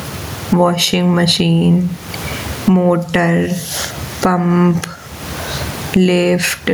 Washing machine. Motor pump, lift,